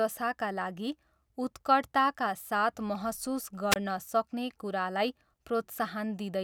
दुर्दशाका लागि उत्कटताका साथ महसुस गर्न सक्ने कुरालाई प्रोत्साहन